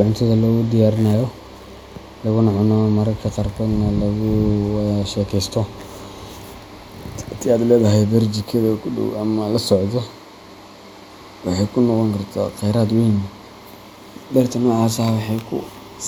cuntada lagu diyaariyo, laguna cuno, mararka qaarkoodna lagu wada sheekaysto. Haddii aad leedahay beer jikada ku dhow ama la socda, waxay kuu noqon kartaa kheyraad weyn. Beerta noocaas ah waxay kuu